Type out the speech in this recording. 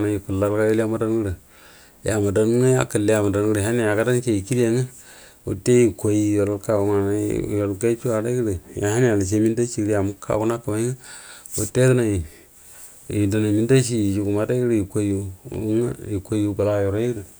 nagay yə kuəlal yual yemədan gəro yamədan gwə, yakəle y amadan gərə hayanay asadan ci aykieray ngwə, wute yukoy ajual kagus nganay, yual gashu’a ray gərə yal hənayyel ciey mənda cieray gərə yamu kkahuə naka may ngwə wute həanay wute denay denay nənda cie yujugu madey gərə yukoy yue, yue koy yu bəla yuray gərə